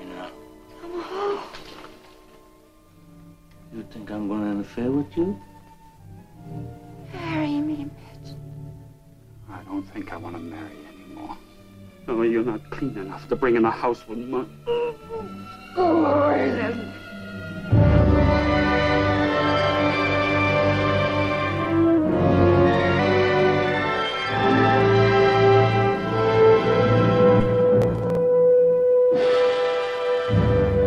now. You think I'm going to interfere with you? Marry me, Mitch. I don't think I want to marry anymore. No, you're not clean enough to bring in the house with money. Oh, Lord.